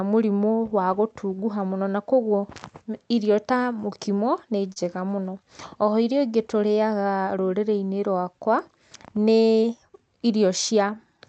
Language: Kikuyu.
mũrimũ wa gũtunguha mũno, na kwoguo irio ta mũkimo nĩ njega mũno, oho irio ingĩ tũrĩyaga rũrĩrĩ-inĩ rwakwa, nĩ irio cia